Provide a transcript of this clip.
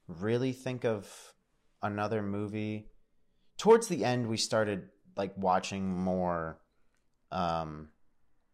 really think of another movie. Towards the end, we started like watching more um,